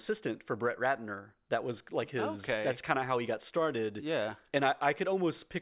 assistant for Brett Ratner. That was like his. Okay. That's kind of how he got started. Yeah. And I, I could almost